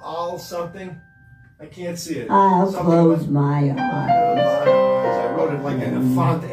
all something. I can't see it. I'll something close like, my eyes. I wrote it like in a font